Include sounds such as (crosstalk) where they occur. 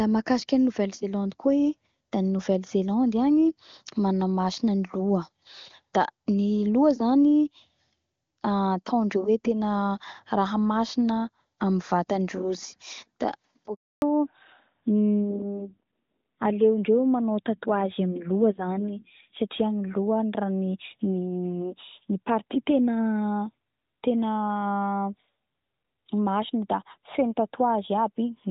La mahakasiky any Nouvelle Zelande koa i da ny Nouvelle Zelande agny manamasina ny loha da ny loha zany (hesitation) atao ndreo hoe raha masina amy vatandrozy. Avakeo aleondreo manao tatouage amin'ny loha zany satria ny loha ny raha, no partie tena (hesitation) tena (hesitation) masina da feno tatouage aby ny